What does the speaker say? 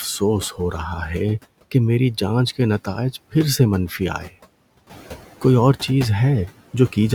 افسوس ہو رہا ہے کہ میری جانچ کے نتائج پھر سے منفی آئے۔ کوئی اور چیز ہے جو کی